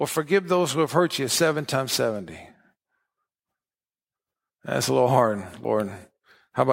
Well, forgive those who have hurt you seven times 70. That's a little hard, Lord. How